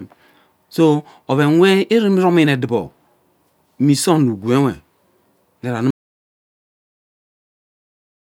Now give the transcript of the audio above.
so oven we iromine edubo me ese ono ugwuwe nte saa anum